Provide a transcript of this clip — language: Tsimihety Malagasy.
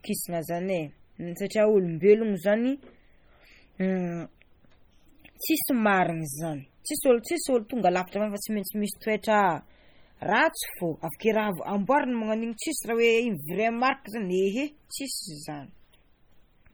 atokisana zany satria o olombelogno zany tsisy mariny zany tsisy olo tsisy olo tonga lafatra zany fa tsy maintsy misy toetra ratsy fô avakeo raha amboarina magnan'igny tsisy raha hoe ino vrai marika zany ehe tsisy zany.